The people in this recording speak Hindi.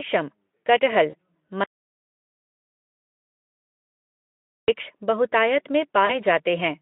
शीशम, कटहल, वृक्ष बहुतायत में पाए जाते हैं।